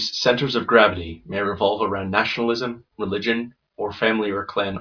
centers of gravity may revolve around nationalism, religion, or family or clan